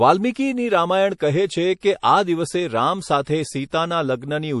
વાલ્મિકીની રામાયણ કહે છે કે આ દિવસે રામ સાથે સીતાના લગ્નની